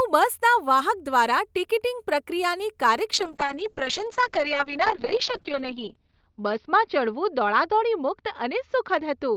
બસના વાહક દ્વારા ટિકિટિંગ પ્રક્રિયાની કાર્યક્ષમતાની પ્રશંસા કર્યા વિના રહી શક્યો નહીં. બસમાં ચઢવું દોડાદોડી મુક્ત અને સુખદ હતું.